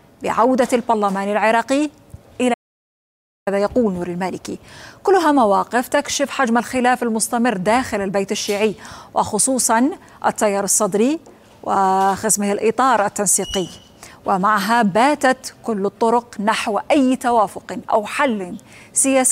بعودة البرلمان العراقي إلى هكذا يقول نور المالكي كلها مواقف تكشف حجم الخلاف المستمر داخل البيت الشيعي وخصوصا التيار الصدري وخصمه الإطار التنسيقي ومعها باتت كل الطرق نحو أي توافق أو حل سياسي